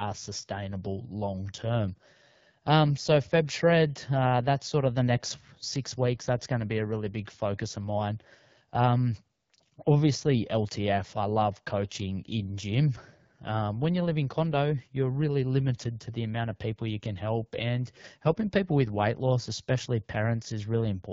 are sustainable long term. Um, so Feb Shred, uh, that's sort of the next six weeks. That's going to be a really big focus of mine. Um, obviously LTF. I love coaching in gym. Um, when you live in condo, you're really limited to the amount of people you can help, and helping people with weight loss, especially parents, is really important